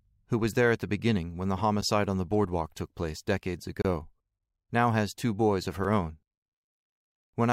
who was there at the beginning when the homicide on the boardwalk took place decades ago, now has two boys of her own. When I